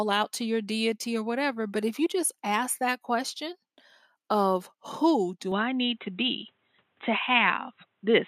out to your deity or whatever, but if you just ask that question of who do I need to be to have this,